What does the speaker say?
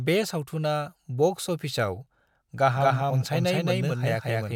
बे सावथुना बक्स अफिसआव गाहाम अनसाइनाय मोननो हायाखैमोन।